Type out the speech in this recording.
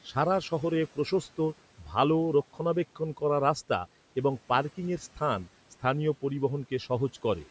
সারা শহরে প্রশস্ত, ভাল রক্ষণাবেক্ষণ করা রাস্তা এবং পার্কিংয়ের স্থান, স্থানীয় পরিবহনকে সহজ করে।